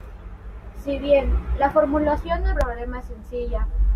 Si bien la formulación del problema es sencilla,